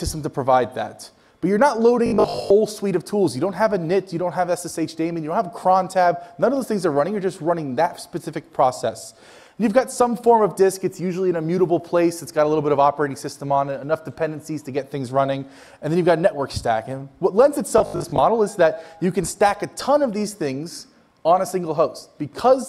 system to provide that. But you're not loading the whole suite of tools. You don't have a NIT, you don't have SSH daemon, you don't have cron tab. None of those things are running. You're just running that specific process. And you've got some form of disk. It's usually in a mutable place. It's got a little bit of operating system on it, enough dependencies to get things running. And then you've got network stack. And what lends itself to this model is that you can stack a ton of these things on a single host because